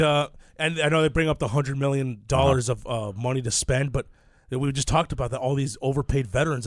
uh, and I know they bring up the hundred million dollars uh-huh. of uh, money to spend, but that we just talked about that all these overpaid veterans